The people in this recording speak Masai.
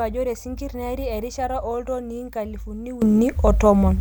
ajo ore isinkir neeri erishata e 310,00 tons